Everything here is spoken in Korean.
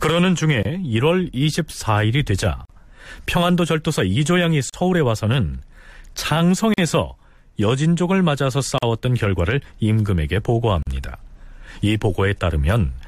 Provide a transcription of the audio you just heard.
그러는 중에 1월 24일이 되자 평안도 절도사 이조양이 서울에 와서는 창성에서 여진족을 맞아서 싸웠던 결과를 임금에게 보고합니다. 이 보고에 따르면